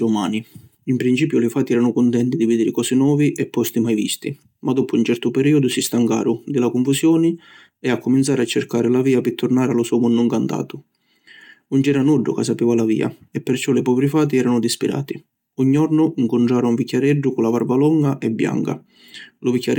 umani. In principiu li fati eranu cuntenti di vidiri cosi novi e posti mai visti ma doppu un certu periodu si stancaru di la cunfusioni e accuminzaru a circari la via pi turnari a lu so munnu incantatu. 'Un c’era nuddu ca sapiva la via e perciò li poviri fati eranu dispirati. Un jornu ncuntraru a un vicchiareddu cu la varva longa e bianca. Lu vicchiareddu